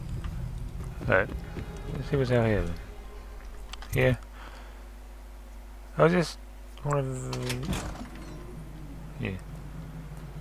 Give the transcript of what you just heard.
Alright. Let's see what's out here Yeah, Here. I was just one of the... Yeah.